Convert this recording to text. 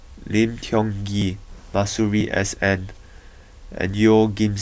Lim Tiong Ghee Masuri S N and Yeoh Ghim